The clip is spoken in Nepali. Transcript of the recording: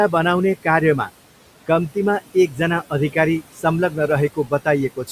बनाउने कार्यमा कम्तीमा एकजना अधिकारी संलग्न रहेको बताइएको